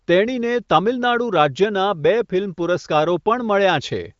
તેણીને તમિલનાડુ રાજ્યનાં બે ફિલ્મ પુરસ્કારો પણ મળ્યાં છે.